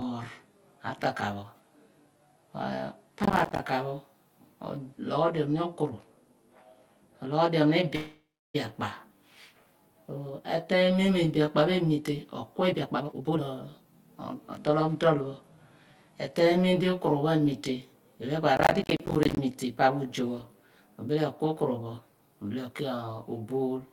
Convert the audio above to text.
ataka pho ku pa pho ataka pho ologhodiom ukuru ologhodrom m ibiakpa so ku eteeny mem di ibiakpa pho emite oku ibiakpa pho obool otolom dol eteeny mem di ukuru pho amise ipho ku araar di ke epoor enite pa pho ozo pho obile oku ukuru pho obile oki obool